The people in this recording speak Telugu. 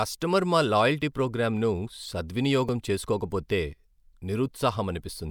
కస్టమర్ మా లాయల్టీ ప్రోగ్రామ్ను సద్వినియోగం చేసుకోకపోతే నిరుత్సాహమనిపిస్తుంది.